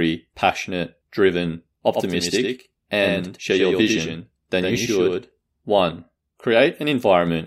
passionate, driven, optimistic, and share your vision, then you should 1. Create an environment